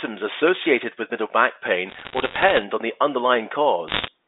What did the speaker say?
associated with middle back pain will depend upon the underlying cause.